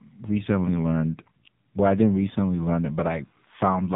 recently learned, well, I didn't recently learn it, but I found